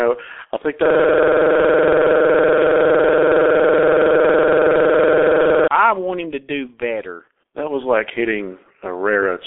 know, I think that I want him to do better. That was like hitting a railroad